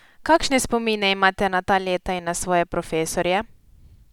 Kakšne spomine imate na ta leta in na svoje profesorje?